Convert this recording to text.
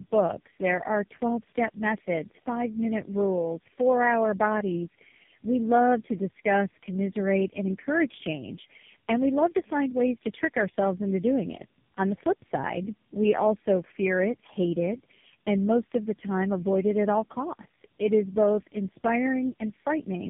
books, there are 12 step methods, five minute rules, four hour bodies. We love to discuss, commiserate, and encourage change, and we love to find ways to trick ourselves into doing it. On the flip side, we also fear it, hate it, and most of the time avoid it at all costs. It is both inspiring and frightening